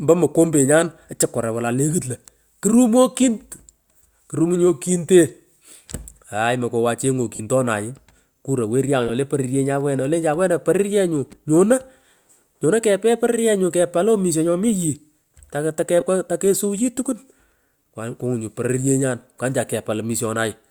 lo, kurumu okin krumu nyu kinte aach. mokom wena pororyenyu nyomoanyono kepe pororyenyu kepala omisho nyii tae takekwa tokesuwugi tukwun kwa, kungunyu pororyenyun pkanacha kepal omishohay